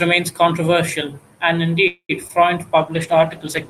remains controversial, and indeed Freund published articles